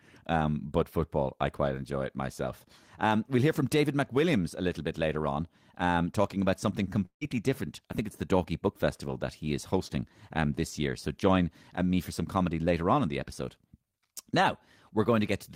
um, but football. I quite enjoy it myself. Um, we'll hear from David McWilliams a little bit later on, um, talking about something completely different. I think it's the Dorky Book Festival that he is hosting um, this year. So join uh, me for some comedy later on in the episode. Now, we're going to get to the